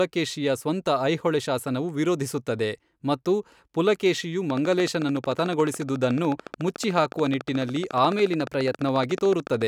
ಪುಲಕೇಶಿಯ ಸ್ವಂತ ಐಹೊಳೆ ಶಾಸನವು ವಿರೋಧಿಸುತ್ತದೆ ಮತ್ತು ಪುಲಕೇಶಿಯು ಮಂಗಲೇಶನನ್ನು ಪತನಗೊಳಿಸಿದುದನ್ನು ಮುಚ್ಚಿಹಾಕುವ ನಿಟ್ಟಿನಲ್ಲಿ ಆಮೇಲಿನ ಪ್ರಯತ್ನವಾಗಿ ತೋರುತ್ತದೆ.